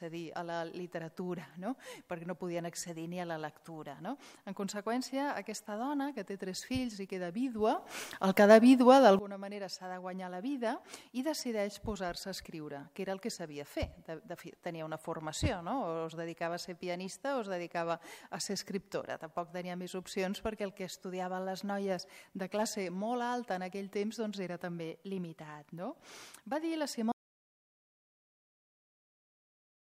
accedir a la literatura, no? perquè no podien accedir ni a la lectura. No? En conseqüència, aquesta dona, que té tres fills i queda vídua, el de vídua d'alguna manera s'ha de guanyar la vida i decideix posar-se a escriure, que era el que sabia fer. De, de, tenia una formació, no? o es dedicava a ser pianista o es dedicava a ser escriptora. Tampoc tenia més opcions perquè el que estudiaven les noies de classe molt alta en aquell temps doncs, era també limitat. No? Va dir la Simone Pizan